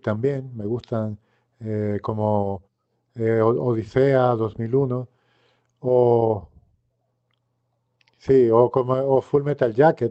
también. Me gustan eh, como eh, O- Odisea dos mil uno o sí, o como o Full Metal Jacket